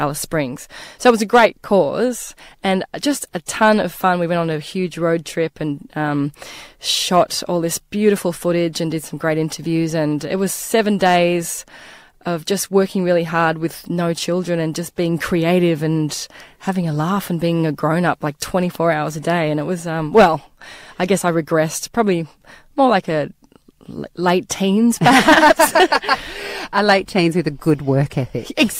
Alice Springs. So it was a great cause and just a ton of fun. We went on a huge road trip and um, shot all this beautiful footage and did some great interviews. And it was seven days of just working really hard with no children and just being creative and having a laugh and being a grown up like 24 hours a day. And it was, um, well, I guess I regressed probably more like a late teens perhaps. A late teens with a good work ethic.